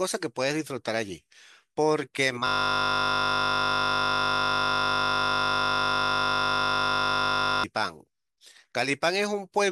cosas que puedes disfrutar allí. Porque más Galipán. Galipán es un